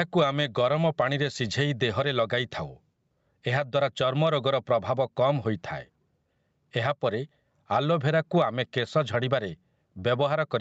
ଏହାକୁ ଆମେ ଗରମ ପାଣିରେ ଶିଝେଇ ଦେହରେ ଲଗାଇଥାଉ, ଏହାଦ୍ୱାରା ଚର୍ମ ରୋଗର ପ୍ରଭାବ କମ ହୋଇଥାଏ । ଏହାପରେ ଆଲୋଭେରାକୁ ଆମେ କେଶ ଝଡ଼ିବାରେ ବ୍ୟବହାର